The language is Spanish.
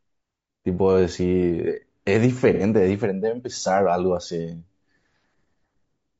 tipo, decir, es diferente, es diferente empezar algo así,